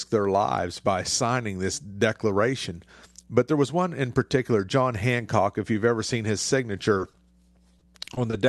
their lives by signing this declaration. But there was one in particular, John Hancock. If you've ever seen his signature on the